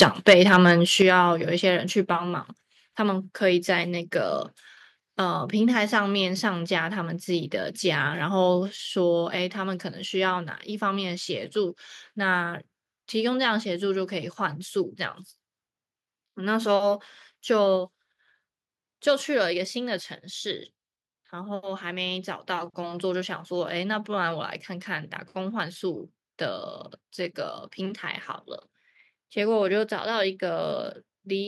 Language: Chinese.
长辈，他们需要有一些人去帮忙，他们可以在那个呃平台上面上架他们自己的家，然后说，诶，他们可能需要哪一方面的协助。那提供这样协助就可以换宿这样子。我那时候就就去了一个新的城市，然后还没找到工作，就想说，哎，那不然我来看看打工换宿的这个平台好了。结果我就找到一个离